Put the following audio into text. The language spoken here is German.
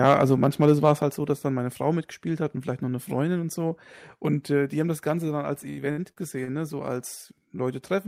ja, also manchmal war es halt so, dass dann meine Frau mitgespielt hat und vielleicht noch eine Freundin und so. Und äh, die haben das Ganze dann als Event gesehen, ne? so als Leute treffen